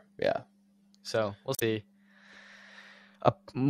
yeah. So we'll see. Uh,